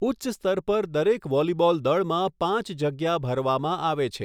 ઉચ્ચ સ્તર પર દરેક વોલીબોલ દળમાં પાંચ જગ્યા ભરવામાં આવે છે.